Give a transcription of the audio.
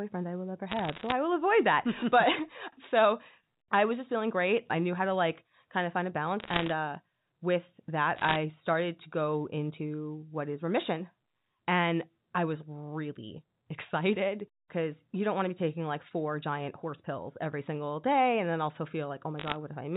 boyfriend I will ever have. So I will avoid that. but so I was just feeling great. I knew how to like kind of find a balance. And, uh, with that, I started to go into what is remission. And I was really excited because you don't want to be taking like four giant horse pills every single day and then also feel like, oh my God, what if I